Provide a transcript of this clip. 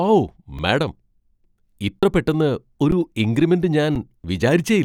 Madam! ഇത്ര പെട്ടന്ന് ഒരു ഇൻക്രിമെന്റ് ഞാൻ വിചാരിച്ചേയില്ല!